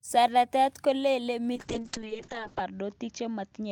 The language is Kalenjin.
Seretet kolele miten tyuet ap parnotik chematinye